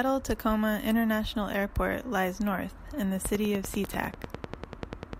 Seattle-Tacoma International Airport lies north, in the city of SeaTac.